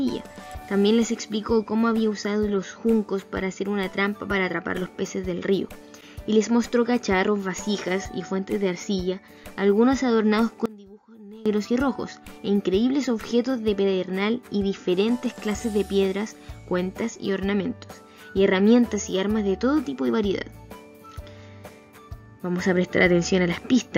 arcilla. También les explicó cómo había usado los juncos para hacer una trampa para atrapar los peces del río. Y les mostró cacharros, vasijas y fuentes de arcilla, algunos adornados con dibujos negros y rojos, e increíbles objetos de pedernal y diferentes clases de piedras, cuentas y ornamentos y herramientas y armas de todo tipo y variedad. Vamos a prestar atención a las pistas,